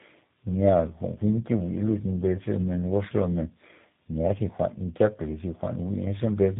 nya jwi'n nke jwi' lud mbes re men gox lo men nea thi jwa'n tyak la thi jwa'n jwi' ze mbexa